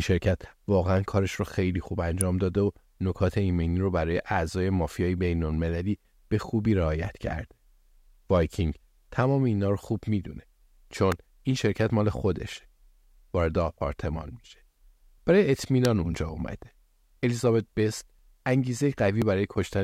شرکت واقعا کارش رو خیلی خوب انجام داده و نکات ایمنی رو برای اعضای مافیای بین‌المللی به خوبی رعایت کرده. وایکینگ تمام اینا رو خوب میدونه چون این شرکت مال خودشه. وارد آپارتمان میشه. برای اطمینان اونجا اومده. الیزابت بست انگیزه قوی برای کشتن